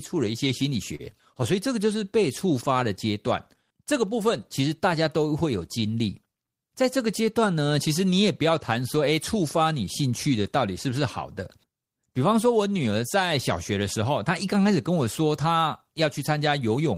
触了一些心理学，哦，所以这个就是被触发的阶段。这个部分其实大家都会有经历。在这个阶段呢，其实你也不要谈说，诶触发你兴趣的到底是不是好的？比方说，我女儿在小学的时候，她一刚开始跟我说，她要去参加游泳